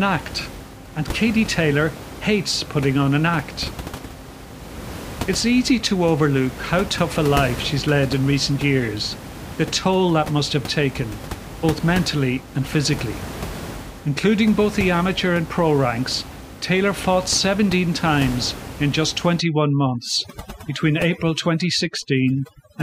act, and Katie Taylor hates putting on an act. It's easy to overlook how tough a life she's led in recent years, the toll that must have taken, both mentally and physically. Including both the amateur and pro ranks, Taylor fought 17 times in just 21 months between April 2016